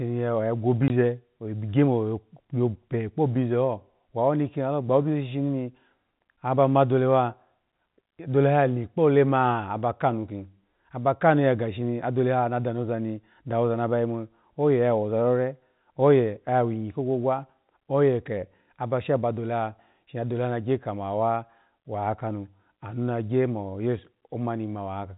ni aya kwobize ogye mofu oyope kpobize ho, wawoni kilalo, gbawobize shishini aba ma doleha, adole ya likpohe maa aba kunu ki, aba kanu shini adolaha na, danu za ni aba yimuni, oye oya wo za roru, aye oya winyi ko gwogwa, aye ke aba sha ba doleha, sha doleha na gye ka mo, awa wakanu, anu gyeka mo yes omani ma wakanu